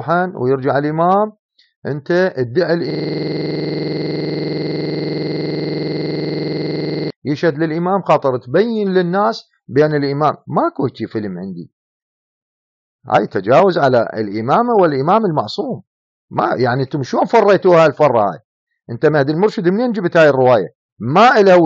روحان ويرجع الإمام أنت ادعي يشهد للإمام خاطر تبين للناس بأن الإمام ماكو شي فيلم عندي هاي تجاوز على الإمامة والإمام المعصوم ما يعني أنتم شلون فريتوها الفره هاي أنت مهدي المرشد منين جبت هاي الرواية ما لها